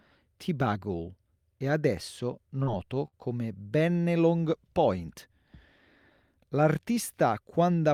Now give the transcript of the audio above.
Tibagul e adesso noto come Bennelong Point. L'artista